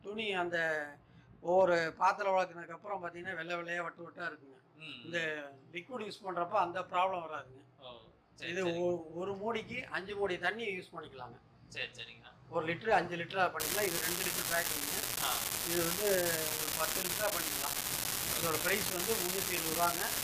துணி அந்த ஒவ்வொரு பாத்திரம் அப்புறம் பார்த்தீங்கன்னா வெள்ளை வெள்ளையாக வட்டு வட்டாக இருக்குங்க இந்த லிக்விட் யூஸ் பண்ணுறப்ப அந்த ப்ராப்ளம் வராதுங்க இது ஒரு மூடிக்கு அஞ்சு மூடி தண்ணி யூஸ் பண்ணிக்கலாங்க சரி சரிங்க ஒரு லிட்டர் அஞ்சு லிட்டரா பண்ணிக்கலாம் இது ரெண்டு லிட்டர் பேக்கிங்க இது வந்து உங்களுக்கு பத்து லிட்டரா பண்ணிக்கலாம் இதோட பிரைஸ் வந்து முந்நூற்றி இருபது ரூபாங்க